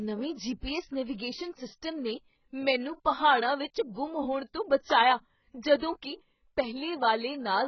ਨਵੇਂ GPS. Navigation system ਨੇ ਮੈਨੂੰ ਪਹਾੜਾਂ ਵਿੱਚ ਗੁੰਮ ਹੋਣ ਤੋਂ ਬਚਾਇਆ ਜਦੋਂ ਕੀ ਪਹਿਲੇ ਵਾਲੇ ਨਾਲ